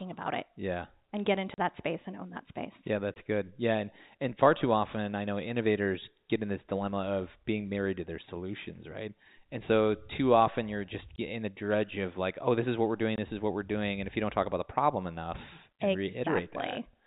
about it. Yeah and get into that space and own that space. Yeah, that's good. Yeah, and and far too often I know innovators get in this dilemma of being married to their solutions, right? And so too often you're just in the drudge of like, oh, this is what we're doing, this is what we're doing, and if you don't talk about the problem enough and exactly. reiterate that.